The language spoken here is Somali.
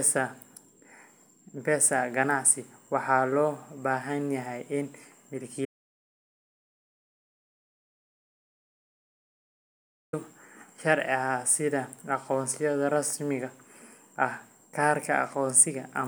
ganacsaduhu wuxuu dalban karaa adeegyada M-Pesa for Business ama adeegga till number nambar ganacsi. Waxaa loo baahan yahay in milkiilaha sharci ah sida aqoonsiga rasmiga ah kaarka aqoonsiga